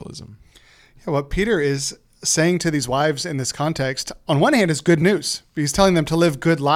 Yeah, what Peter is saying to these wives in this context, on one hand, is good news he's telling them to live good